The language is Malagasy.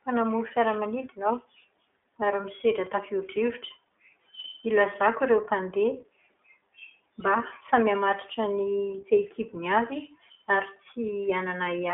Mpanamory fiaramanidina aho ary misedra tafio-drivotra. Ilazàko ireo mpandeha mba samy hamatotra ny fehikibony avy, ary tsy hanahiahy.